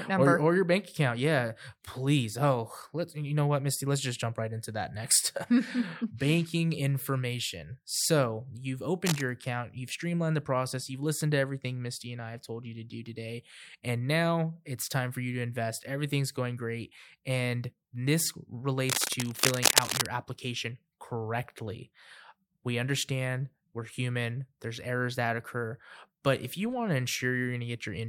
number. Or, or, your bank account. Yeah. Please. Oh, let's, you know what, Misty, let's just jump right into that next. Banking information. So you've opened your account, you've streamlined the process, you've listened to everything Misty and I have told you to do today. And now it's time for you to invest. Everything's going great. And this relates to filling out your application correctly we understand we're human, there's errors that occur. But if you want to ensure you're going to get your